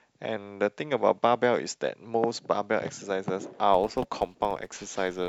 and the thing about bar bell is that most bar bell exercises are also compound exercises